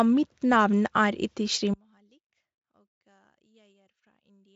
Mitt navn er Itishree Mohallick, og jeg er fra India.